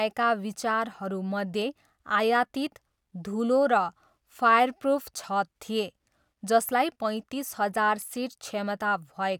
विचारहरूमध्ये आयातित, धुलो र फायरप्रुफ छत थिए जसलाई पैँतिस हजार सिट क्षमता भएको